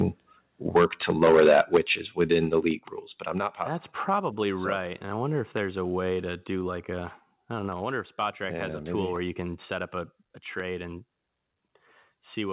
can work to lower that, which is within the league rules. But I'm not positive. That's probably so, right. And I wonder if there's a way to do like a I don't know. I wonder if Spotrac yeah, has a maybe. tool where you can set up a, a trade and see what really